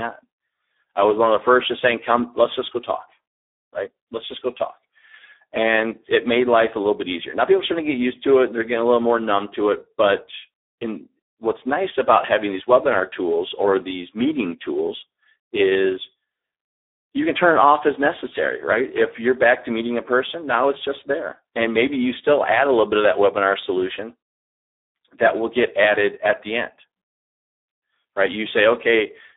on. I was one of the first just saying, come, let's just go talk, right? Let's just go talk and it made life a little bit easier. Now people are starting to get used to it; they're getting a little more numb to it. But in what's nice about having these webinar tools or these meeting tools is you can turn it off as necessary, right? If you're back to meeting a person, now it's just there, and maybe you still add a little bit of that webinar solution that will get added at the end, right? You say, okay,